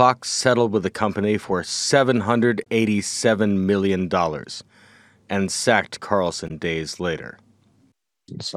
Fox settled with the company for $787 million and sacked Carlson days later.